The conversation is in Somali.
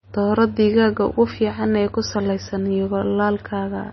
Dooro digaagga ugu fiican ee ku saleysan yoolalkaaga.